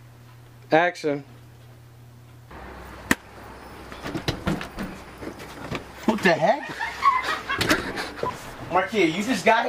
Action. What the heck? Marquia, you just got